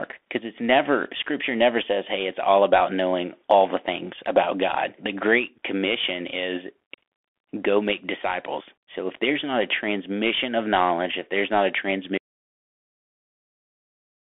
Because it's never, scripture never says, hey, it's all about knowing all the things about God. The Great Commission is go make disciples. So if there's not a transmission of knowledge, if there's not a transmission